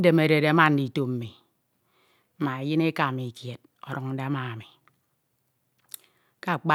ndimerede ma ndito mi ma eyin eka mi kied oduñde ma ami, ke akpa